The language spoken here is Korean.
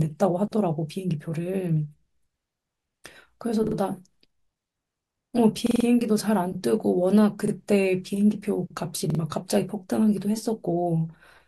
냈다고 하더라고, 비행기 표를. 그래서 나, 어, 비행기도 잘 안 뜨고 워낙 그때 비행기 표 값이 막 갑자기 폭등하기도 했었고.